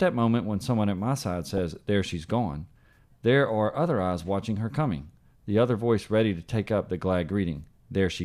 that moment when someone at my side says, There she's gone, there are other eyes watching her coming, the other voice ready to take up the glad greeting, There she